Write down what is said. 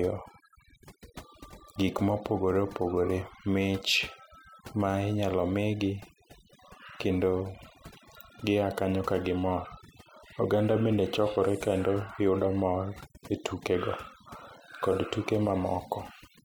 gik ma opogore opogore mich ma inyalo migi kendo gi a kanyo ka gimor oganda bende chokore kendo yudo mor etukego kod tuke mamoko.